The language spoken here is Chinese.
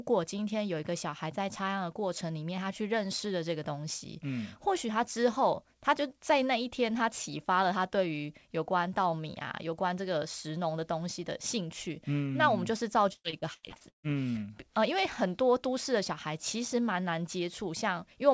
果今天有一个小孩在插秧的过程里面，他去认识了这个东西，嗯，或许他之后他就在那一天，他启发了他对于有关稻米啊、有关这个食农的东西的兴趣。嗯，那我们就是造就了一个孩子啊。嗯，呃，因为很多都市的小孩其实蛮难接触，像因为我